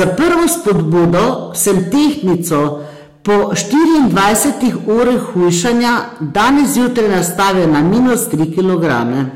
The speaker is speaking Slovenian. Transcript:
prvo spodbudo sem tehtnico po štiriindvajsetih urah hujšanja danes zjutraj nastavil na minus tri kilograme.